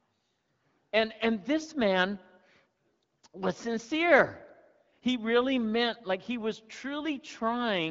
And, and this man was sincere. He really meant, like, he was truly trying